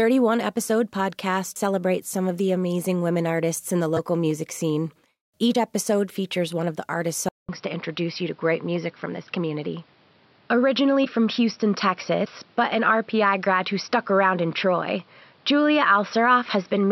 31 episode podcast celebrates some of the amazing women artists in the local music scene. Each episode features one of the artist's songs to introduce you to great music from this community. Originally from Houston, Texas, but an RPI grad who stuck around in Troy, Julia Alsarraf has been